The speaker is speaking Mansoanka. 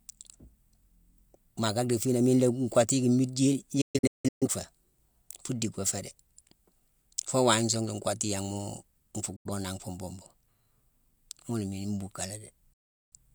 Maa ka dhi fiinangh miine la nkottu yicki mmiide jeye-yicki nnéla nloome ka féé, fu dick woo fé dé. Foo waagne nsuugh laa nkottu yammoo nfuu dhockani nangh fuu bumbu. Ghuna miine mbuu kala dé.